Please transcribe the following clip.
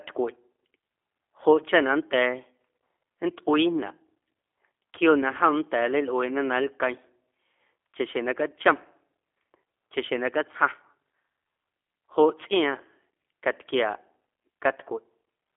catcweꞌ joꞌ cha na nnda̱a̱ nntꞌuiinaꞌ quia na jom nnda̱a̱ nleilꞌueeꞌñe na jom nlqueeⁿ chaxjeⁿ na cachom, chaxjeⁿ na catsjaⁿ joꞌ tsꞌiaaⁿꞌ catquiaaꞌ catcweꞌ.